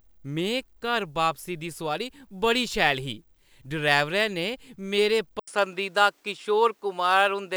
में घर बापसी दी सोआरी बड़ी शैल ही। ड्राइवरै ने मेरे पसंदीदा किशोर कुमार हुंदे